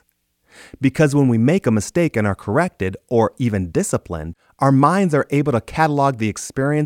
Because when we make a mistake and are corrected, or even disciplined, our minds are able to catalog the experience